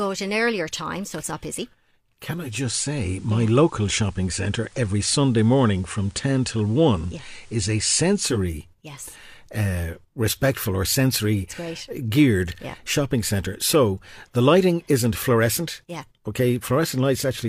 go at an earlier time, so it's not busy, can I just say, my local shopping centre every Sunday morning from 10 till 1 yeah. is a sensory. Yes. Uh, respectful or sensory geared yeah. shopping centre. So the lighting isn't fluorescent. Yeah. Okay. Fluorescent lights actually